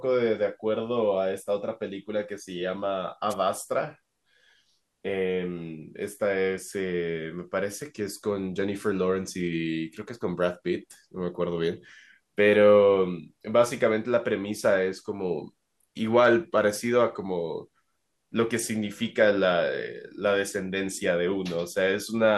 de, de acuerdo a esta otra película que se llama Avastra. Em, esta es, eh, me parece que es con Jennifer Lawrence y creo que es con Brad Pitt, no me acuerdo bien. Pero mm, básicamente la premisa es como igual, parecido a como lo que significa la, la descendencia de uno. O sea, es una